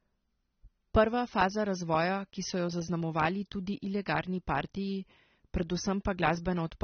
Prva faza razvoja, ki so jo zaznamovali tudi ilegalni partiji, predvsem pa glasbena